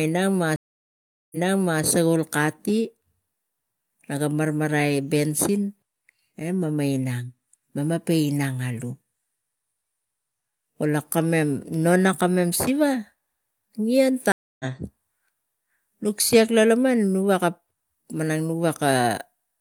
inang kul kati naga maramarai ta sit e nema inang. Mema pe inang alu kula kamem lo ina kamem siva ien nuk isa lo laman nuk